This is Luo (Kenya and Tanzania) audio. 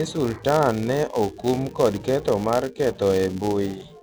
Sultan ne okum kod ketho mar ketho e mbui,